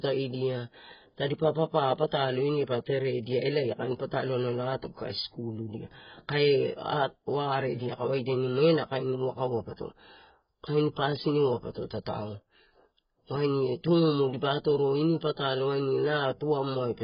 lukautodia tadi pa papa, pataio ine pa teredia elae kain pataio nala atugu kae sukuludia, kae waredia nimu ena kain uwakaua pata kain pasin iua pato tatao, waini tumu dipa atoro, ini pataio waini laa ini patalo tuamu